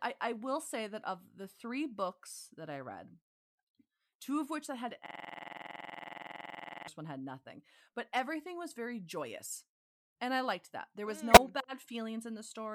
I, I will say that of the three books that I read, two of which that had first one had nothing, but everything was very joyous. And I liked that. There was mm. no bad feelings in the stories,